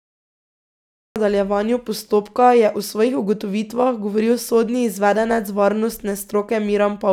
nadaljevanju postopka je o svojih ugotovitvah govoril sodni izvedenec varnostne stroke Miran